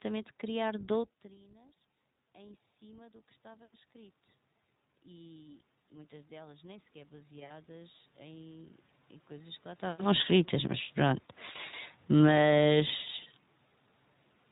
exatamente criar doutrinas em cima do que estava escrito. E muitas delas nem sequer baseadas em, em coisas que lá estavam escritas, mas pronto. Mas